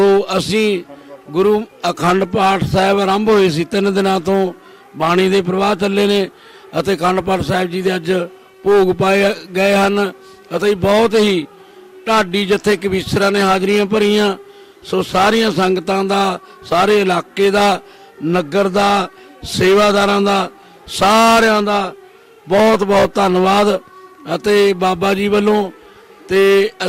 ਅਸੀਂ ਗੁਰੂ ਅਖੰਡ ਪਾਠ ਸਾਹਿਬ ਆਰੰਭ ਹੋਏ ਸੀ ਤਿੰਨ ਦਿਨਾਂ ਤੋਂ ਬਾਣੀ ਦੇ ਪ੍ਰਵਾਹ ਚੱਲੇ ਨੇ ਅਤੇ ਅਖੰਡ ਪਾਠ ਸਾਹਿਬ ਜੀ ਦੇ ਅੱਜ ਭੋਗ ਪਾਏ ਗਏ ਹਨ ਅਤੇ ਬਹੁਤ ਹੀ ਢਾਡੀ ਜਿੱਥੇ ਕਵੀਸ਼ਰਾਂ ਨੇ ਹਾਜ਼ਰੀਆਂ ਭਰੀਆਂ ਸੋ ਸਾਰੀਆਂ ਸੰਗਤਾਂ ਦਾ ਸਾਰੇ ਇਲਾਕੇ ਦਾ ਨਗਰ ਦਾ ਸੇਵਾਦਾਰਾਂ ਦਾ ਸਾਰਿਆਂ ਦਾ ਬਹੁਤ ਬਹੁਤ ਧੰਨਵਾਦ ਅਤੇ ਬਾਬਾ ਜੀ ਵੱਲੋਂ ਤੇ